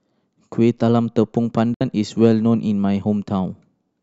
Kueh Talam Tepong Pandan is well known in my hometown